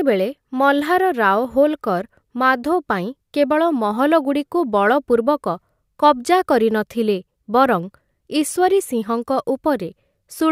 ମହ୍ଲାର ରାଓ ହୋଲକର ମାଧୋ ପାଇଁ କେବଳ ମହଲଗୁଡ଼ିକୁ ବଳପୂର୍ବକ କବ୍‌ଜା କରିନଥିଲେ, ବରଂ ଈଶ୍ୱରୀ ସିଂହଙ୍କ ଉପରେ